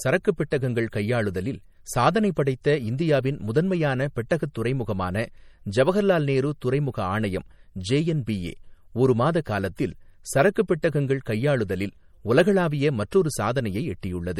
சரக்குப் பெட்டகங்கள் கையாளுதலில் சாதனை படைத்த இந்தியாவின் முதன்மையான பெட்டகத் துறைமுகமான ஜவஹர்லால் நேரு துறைமுக ஆணையம் ஜேஎன்பிஏ, ஒரு மாத காலத்தில், சரக்குப் பெட்டகங்கள் கையாளுதலில் உலகளாவிய மற்றொரு சாதனையை எட்டியுள்ளது.